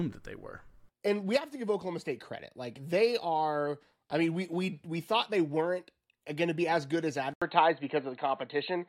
that they were. And we have to give Oklahoma State credit. Like they are, I mean, we we we thought they weren't going to be as good as advertised because of the competition.